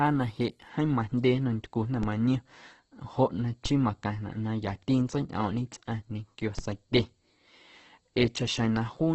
jaa na jeꞌ jeeⁿ majndye nnom ntycu jnda̱ maniom joꞌ na chii macaⁿnaꞌ na yati nntseiñꞌoomꞌñe tsꞌaⁿ ñequio seitye ee chaꞌxjeⁿ na juu